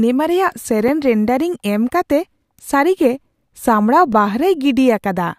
cinema ᱨᱮᱭᱟᱜ ᱥᱮᱨᱮᱧ rendering ᱮᱢ ᱠᱟᱛᱮ ᱥᱟᱹᱨᱤᱜᱮ ᱥᱟᱢᱲᱟᱣ ᱵᱟᱦᱨᱮᱭ ᱜᱤᱰᱤ ᱟᱠᱟᱫᱟ